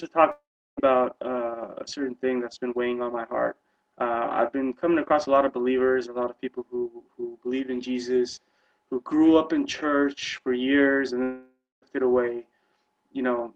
to talk about uh, a certain thing that's been weighing on my heart. Uh, I've been coming across a lot of believers, a lot of people who, who believe in Jesus, who grew up in church for years and drifted away, you know,